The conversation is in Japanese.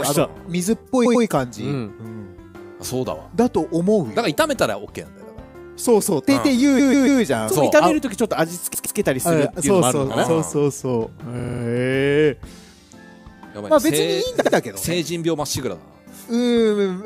よ。水っぽい感じ。そうだわ。だと思うよ。だから炒めたら OK なんだ。そうそう、ていてい言うじゃん。炒める時ちょっと味付けたりするっていうのもあるのかな。そうそうそうへえ。まあ別にいいんだけど。成人病まっしぐらだな。う